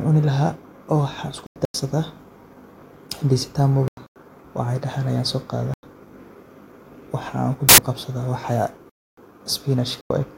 ucuni laha oo waxan iskudarsada fayasi tamuga waxa ey dahan ayan soqada waxan kudulqabsada waxa isbinajka uu eg